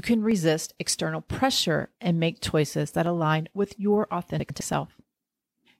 can resist external pressure and make choices that align with your authentic self.